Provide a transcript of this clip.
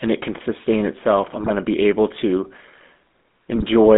and it can sustain itself, I'm going to be able to enjoy